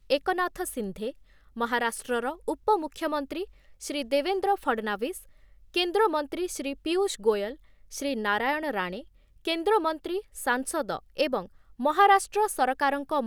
ଏକନାଥ ସିନ୍ଧେ, ମହାରାଷ୍ଟ୍ରର ଉପମୁଖ୍ୟମନ୍ତ୍ରୀ ଶ୍ରୀ ଦେବେନ୍ଦ୍ର ଫଡନାଭିସ୍, କେନ୍ଦ୍ର ମନ୍ତ୍ରୀ ଶ୍ରୀ ପୀୟୁଷ ଗୋୟଲ, ଶ୍ରୀ ନାରାୟଣ ରାଣେ, କେନ୍ଦ୍ର ମନ୍ତ୍ରୀ, ସାଂସଦ ଏବଂ ମହାରାଷ୍ଟ୍ର ସରକାରଙ୍କ